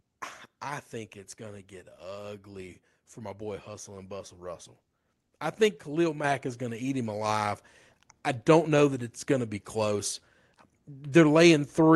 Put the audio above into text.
I think it's going to get ugly for my boy Hustle and Bustle Russell. I think Khalil Mack is going to eat him alive. I don't know that it's going to be close. They're laying three.